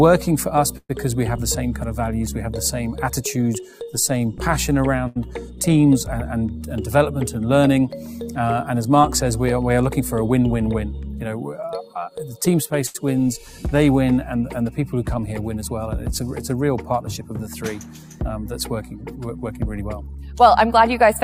working for us because we have the same kind of values, we have the same attitude, the same passion around teams and, and, and development and learning. Uh, and as Mark says, we are, we are looking for a win win win. You know, uh, uh the team space wins, they win, and, and the people who come here win as well. And it's a, it's a real partnership of the three um, that's working, working really well. Well, I'm glad you guys